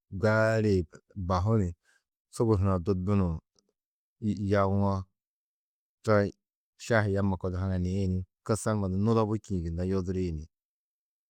gaali bahu ni sugur hunã du dunuũ yu- yawo to šahi yamo kordu hananiĩ ni kusar numa du nulobu čîĩ gunna yodiri ni,